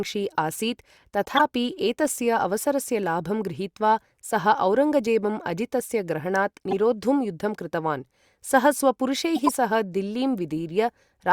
आसीत्, तथापि एतस्य अवसरस्य लाभं गृहीत्वा सः औरङ्गजेबम् अजितस्य ग्रहणात् निरोद्धुं युद्धं कृतवान्, सः स्वपुरुषैः सह दिल्लीं विदीर्य